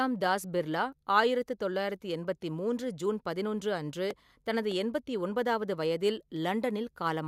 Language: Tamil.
தாஸ் பிர்லா 1983 ஜூன் 11 அன்று தனது 89வது வயதில் லண்டனில்